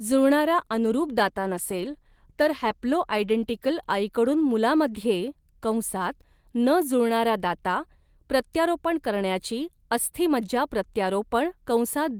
जुळणारा अनुरूप दाता नसेल, तर हॅप्लोआयडेंटिकल आईकडून मुलामध्ये कंसात न जुळणारा दाता प्रत्यारोपण करण्याची अस्थिमज्जा प्रत्यारोपण कंसात